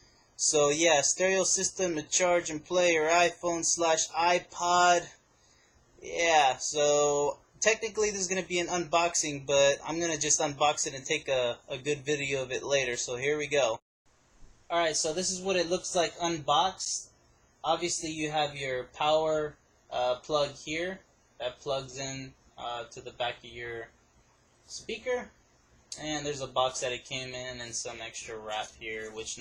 So yeah, stereo system to charge and play your iPhone slash iPod. Yeah, so technically this is going to be an unboxing, but I'm going to just unbox it and take a, a good video of it later, so here we go. Alright, so this is what it looks like unboxed. Obviously you have your power uh, plug here that plugs in uh, to the back of your speaker. And there's a box that it came in and some extra wrap here, which